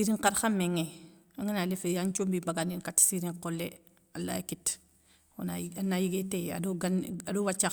nkharkhamé ŋey, ngana lé fey iya nthiombi mbagandini kati sirr nkholé alay kite ona yig ana yiguétey ado gani ado wathia